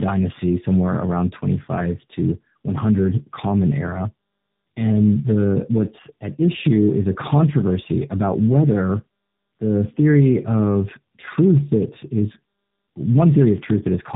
Dynasty, somewhere around 25 to 100 Common Era. And the what's at issue is a controversy about whether the theory of truth that is one theory of truth that is